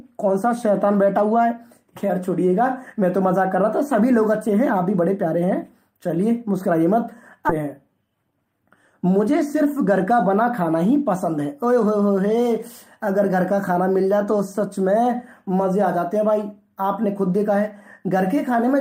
कौन सा शैतान बैठा हुआ है खैर छोड़िएगा मैं तो मजाक कर रहा था सभी लोग अच्छे हैं आप भी बड़े प्यारे हैं चलिए मुस्कुराइए मत हैं मुझे सिर्फ घर का बना खाना ही पसंद है ओ हो हो हे अगर घर का खाना मिल जाए तो सच में मज़े आ जाते हैं भाई आपने खुद देखा है घर के खाने में